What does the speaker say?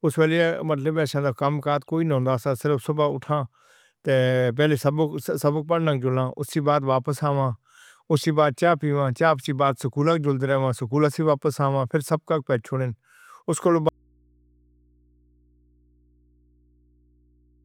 اُس والے مطلب ایسا کم کام کوئی نہیں تھا۔ صرف صبح اُٹھا تو پہلے سب سب پڑھنا اُسی بات واپس آیا۔ اُس کے بعد چای پیا، چای کے بعد۔ سکول جاتے وقت سکول واپس آ گئی۔ اُس کے